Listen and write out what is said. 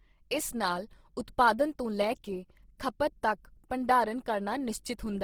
ਇਸ ਨਾਲ ਉਤਪਾਦਨ ਤੋਂ ਲੈ ਕੇ ਖਪਤ ਤੱਕ ਭੰਡਾਰਣ ਕਰਨਾ ਨਿਸ਼ਚਤ ਹੁੰਦਾ